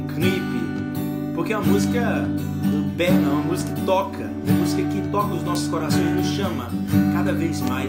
clipe, porque é uma música perna, é uma música que toca, é uma música que toca os nossos corações e nos chama cada vez mais